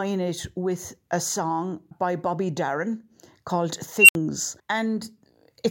it with a song by Bobby Darin called Things. And